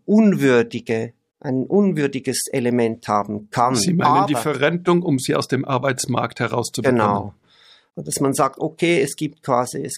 unwürdige, ein unwürdiges Element haben kann. Sie meinen Aber, die Verrentung, um sie aus dem Arbeitsmarkt herauszubekommen. Genau. Dass man sagt, okay, es gibt quasi, es